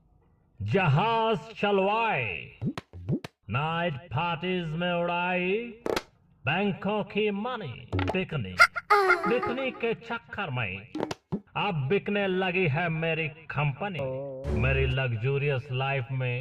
जहाज चलवाए night parties में उड़ाई बैंकों की मनी पिकनिक पिकनिक के चक्कर में अब बिकने लगी है मेरी कंपनी मेरी लग्जूरियस लाइफ में